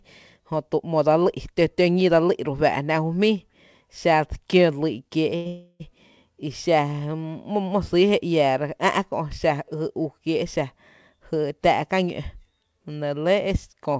jötu ‘mo dsa lý’, tǿ tǿ ñí dsa lý’ ro fáá’ jnáá’ jú jmíií, xa kiǿ lyy’ kiéé’, i xa mýý ‘mo sýý jé iää rá ä’ kö’, xa jy u kiee’ xa, jy e tⱥⱥ’ kä ñó’ la nɇ re lɇ